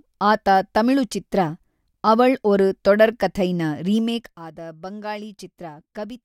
ಆತ ತಮಿಳು ಚಿತ್ರ ʼಅವಳ್ ಒರು ತೊಡರ್ಕಥೈʼನ ರಿಮೇಕ್ ಆದ ಬಂಗಾಳಿ ಚಿತ್ರ